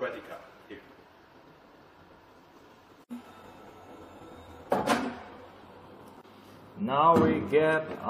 credit card. Now we get